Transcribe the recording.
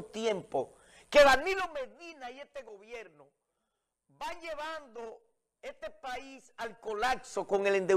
tiempo, que Danilo Medina y este gobierno van llevando este país al colapso con el